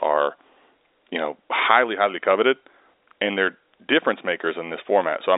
are, you know, highly, highly coveted. And they're difference makers in this format. So